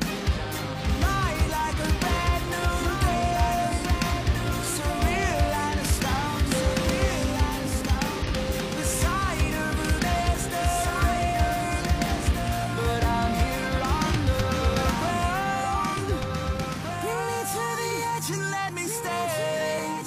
you down. Night like a brand new day, surreal and astounding. The sight of a but I'm here on the ground. Bring me to touch and let me stay.